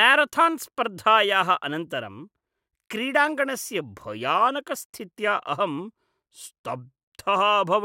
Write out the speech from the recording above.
म्यारथान्स्पर्धायाः अनन्तरं क्रीडाङ्गणस्य भयानकस्थित्या अहं स्तब्धः अभवम्।